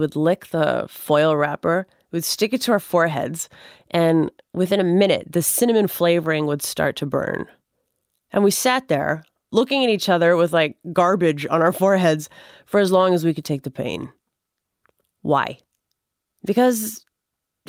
would lick the foil wrapper, we'd stick it to our foreheads, and within a minute, the cinnamon flavoring would start to burn. And we sat there, looking at each other with like garbage on our foreheads for as long as we could take the pain. Why? because